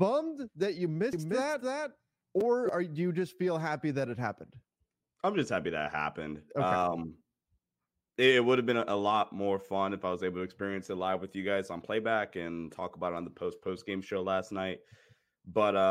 bummed that you missed that, or are do you just feel happy that it happened? I'm just happy that it happened. Okay. Um, it, it would have been a, a lot more fun if I was able to experience it live with you guys on playback and talk about it on the post post game show last night. But